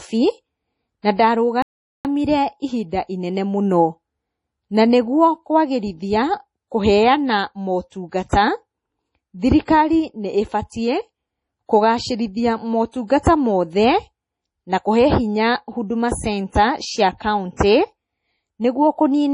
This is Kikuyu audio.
na ndarũgamire ihinda rĩnene mũno. Na nĩguo kwagĩrithia kũheana motungata, thirikari nĩ ĩbatiĩ kũgacĩrithia motungata mothe na kũhe hinya huduma center cia kauntĩ, nĩguo kũnina